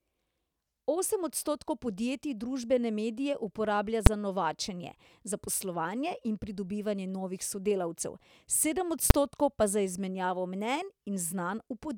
Osem odstotkov podjetij družbene medije uporablja za novačenje, zaposlovanje in pridobivanje novih sodelavcev, sedem odstotkov pa za izmenjavo mnenj ali znanj v